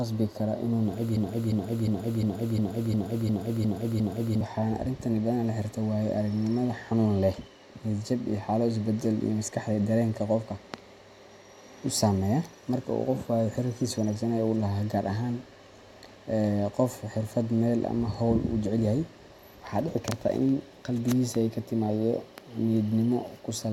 khasbi kara inuu neceb waxaana arrintani badanaa la xiriirtaa waayo-aragnimooyin xanuun leh, niyad jab, ama xaalado is-bedbeddelaya oo maskaxda iyo dareenka qofka si toos ah u saameeya. Marka qof uu waayo xiriirkiisii wanaagsan ee uu la lahaa wax gaar ah – ha noqoto qof, xirfad, meel, ama hawl uu jecel yahay – waxaa dhici karta in qalbigiisa ay ka timaaddo diidmo ku